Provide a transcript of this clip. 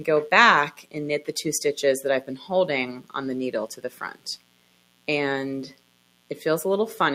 go back and knit the two stitches that I've been holding on the needle to the front. And it feels a little funny,